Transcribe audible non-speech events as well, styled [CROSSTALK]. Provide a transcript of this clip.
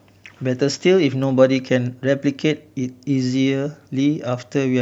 better still if nobody can replicate it [UNINTELLIGIBLE] after we